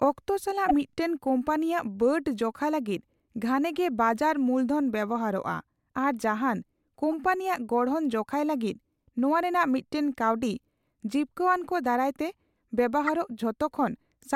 ᱚᱠᱛᱚ ᱥᱟᱞᱟᱜ ᱢᱤᱫᱴᱟᱝ ᱠᱳᱢᱯᱟᱱᱤᱭᱟᱜ ᱵᱟᱹᱰ ᱡᱚᱠᱷᱟ ᱞᱟᱹᱜᱤᱫ ᱜᱷᱟᱱᱮ ᱜᱮ ᱵᱟᱡᱟᱨ ᱢᱩᱞ ᱫᱷᱚᱱ ᱵᱮᱣᱦᱟᱨᱚᱜᱼᱟ ᱟᱨ ᱡᱟᱦᱟᱱ ᱠᱳᱢᱯᱟᱱᱤᱭᱟᱜ ᱜᱚᱲᱦᱚᱱ ᱡᱚᱠᱷᱟᱭ ᱞᱟᱹᱜᱤᱫ ᱱᱚᱣᱟ ᱨᱮᱱᱟᱜ ᱢᱤᱫᱴᱟᱝ ᱠᱟᱣᱰᱤ ᱡᱤᱯᱠᱟᱹᱣᱟᱱᱠᱚ ᱫᱟᱨᱟᱭᱛᱮ ᱵᱮᱣᱦᱟᱨᱚᱜ ᱡᱷᱚᱛᱚ ᱠᱷᱚᱱ